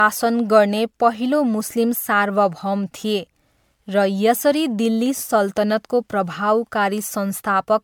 शासन गर्ने पहिलो मुस्लिम सार्वभौम थिए र यसरी दिल्ली सल्तनतको प्रभावकारी संस्थापक